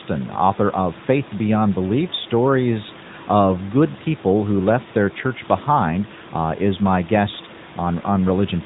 author of Faith Beyond Belief Stories of Good People Who Left Their Church Behind, uh, is my guest on, on Religion